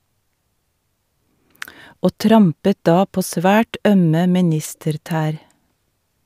Og trampet da på svært ømme ministertær.